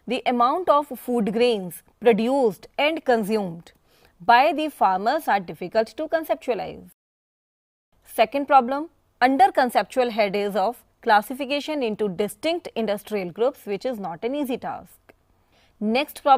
the amount of food grains produced and consumed by the farmers are difficult to conceptualize. Second problem under conceptual head is of classification into distinct industrial groups which is not an easy task. Next